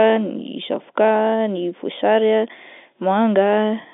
ny zavoka, ny voasary, ny manga,